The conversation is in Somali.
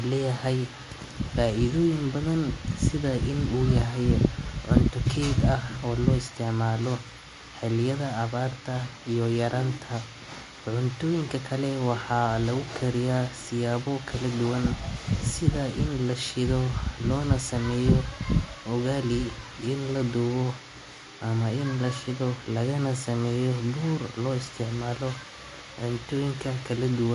leeyahay faa’iidooyin badan sida in uu yahay cunto keyd ah oo la isticmaalo xilliyada abaarta iyo yaraanta cunnooyinka kale. Waxaa lagu kariyaa siyaabo kala duwan sida in la shiido loona sameeyo ugali, in la dubo, ama in la shiido lagana sameeyo bur loo isticmaalo